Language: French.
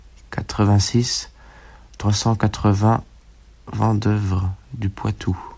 quatre-vingt-six, trois cent quatre-vingts Vendeuvre-du-Poitou